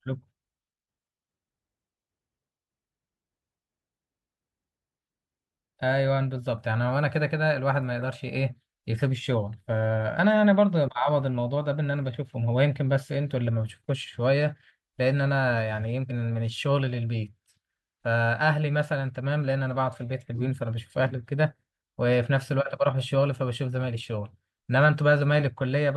كلكم ايوه بالظبط يعني هو انا كده كده الواحد ما يقدرش ايه يسيب الشغل فانا انا برضو بعوض الموضوع ده بان انا بشوفهم هو يمكن بس انتوا اللي ما بشوفكوش شويه لان انا يعني يمكن من الشغل للبيت فاهلي مثلا تمام لان انا بقعد في البيت حلوين فانا بشوف اهلي وكده وفي نفس الوقت بروح الشغل فبشوف زمايلي الشغل انما انتوا بقى زمايلي الكليه